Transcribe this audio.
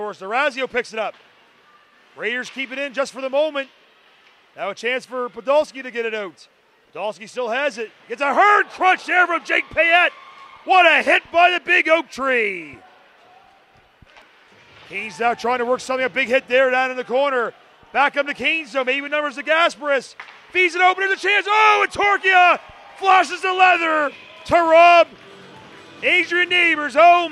horse. Durazio picks it up. Raiders keep it in just for the moment. Now a chance for Podolski to get it out. Podolski still has it. Gets a hard crunch there from Jake Payette. What a hit by the big oak tree. Canes now trying to work something. A big hit there down in the corner. Back up to Canes, though. Maybe numbers to Gasparis. Feeds it open. There's a chance. Oh, and Torquia flashes the leather to Rob. Adrian Neighbors. Oh,